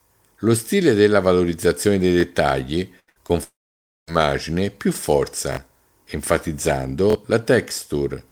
Lo stile della valorizzazione dei dettagli conferisce all'immagine più forza, enfatizzando la texture